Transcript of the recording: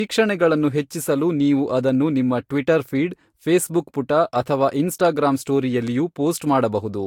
ವೀಕ್ಷಣೆಗಳನ್ನು ಹೆಚ್ಚಿಸಲು ನೀವು ಅದನ್ನು ನಿಮ್ಮ ಟ್ವಿಟರ್ ಫೀಡ್, ಫೇಸ್ಬುಕ್ ಪುಟ ಅಥವಾ ಇನ್ಸ್ಟಾಗ್ರಾಂ ಸ್ಟೋರಿಯಲ್ಲಿಯೂ ಪೋಸ್ಟ್ ಮಾಡಬಹುದು.